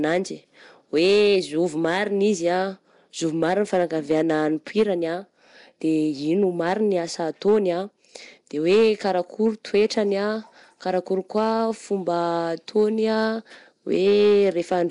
ananjy, hoe zovy marigna izy ah, zovy marigna fianakaviagna nipoirany ah, de ino marigna ny asa ataogny ah, de hoe karakory toetrany ah, karakory koa fomba ataony ah, hoe rehefa